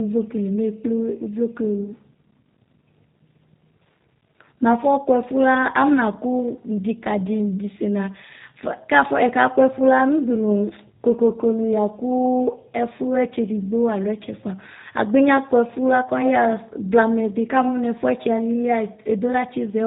nuvlokuli me kpluvlokue oωu. Mafy kuɛfula amna ku ndikadi ndisena. Ƒkɛafɔ ɛkakuɛ fu la ndunu kokoko nu ya kuu ɛfu etsedigbɔ aloɛtsefa. Agbenya kuɛfua kɔyaɣa blamɛ di kamu nɛfuɛtsi alilia edilatsiʒɛwɔ